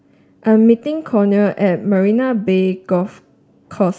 I'm meeting Connor at Marina Bay Golf Course